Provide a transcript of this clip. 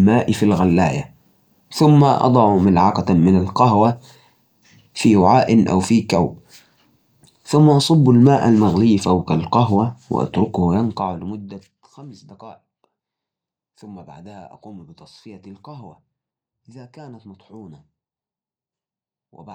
بماء سخنها على النار حتى تغلي بعدين أضف القهوة العربية أو التركية و أضف سكر حسب ذوقك إخلطهم مع بعض و إتركهم على النار لمدة دقيقتين علشان تندمج النكهات كويس بعدين صب بالقهوة